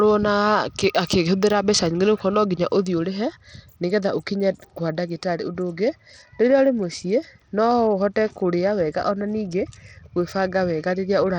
na akĩhũthĩra nyingĩ nĩ gũkorwo no nginya ũthiĩ ũrĩhe, nĩgetha ũkinya kwa ndagĩtarĩ. Ũndũ ũngĩ, rĩrĩa ũrĩ mũciĩ, no ũhote kũrĩa wega, ona ningĩ, gwĩbanga wega rĩrĩa